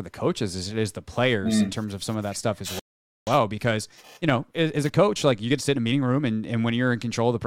the coaches as it is the players mm. in terms of some of that stuff as well. Because, you know, as, as, a coach, like you get to sit in a meeting room, and, and when you're in control of the